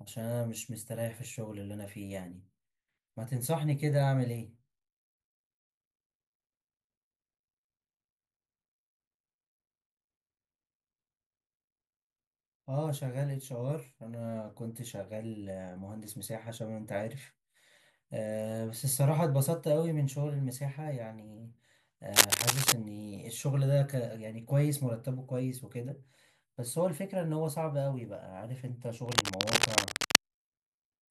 عشان انا مش مستريح في الشغل اللي انا فيه يعني ما تنصحني كده اعمل ايه اه شغال اتش ار انا كنت شغال آه، مهندس مساحه عشان انت عارف أه بس الصراحه اتبسطت قوي من شغل المساحه يعني أه حاسس ان الشغل ده ك يعني كويس مرتبه كويس وكده بس هو الفكره ان هو صعب قوي بقى عارف انت شغل المواقع